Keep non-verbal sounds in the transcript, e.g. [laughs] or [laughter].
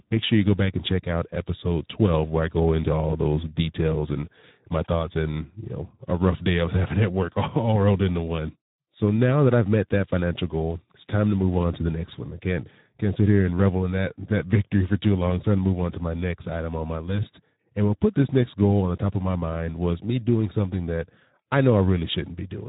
make sure you go back and check out episode 12, where I go into all those details and my thoughts and, you know, a rough day I was [laughs] having at work all rolled into one. So now that I've met that financial goal, it's time to move on to the next one. I can't, can't sit here and revel in that, that victory for too long. So I'm going to move on to my next item on my list. And what put this next goal on the top of my mind was me doing something that I know I really shouldn't be doing.